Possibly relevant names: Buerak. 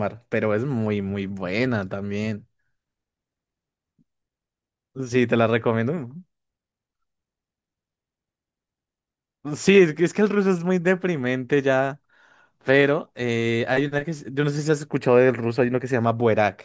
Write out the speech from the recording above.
amar, pero es muy, muy buena también. Sí, te la recomiendo. Sí, es que, es que el ruso es muy deprimente ya. Pero eh, hay una que, se- yo no sé si has escuchado del ruso, hay uno que se llama Buerak,